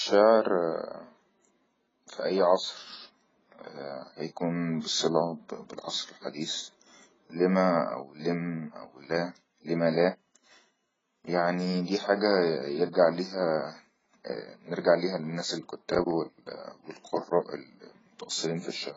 في أي عصر هيكون بالصله بالعصر الحديث لما أو لم أو لا لما لا يعني دي حاجة يرجع لها نرجع لها للناس الكتاب والقراء المتأصلين في الشهر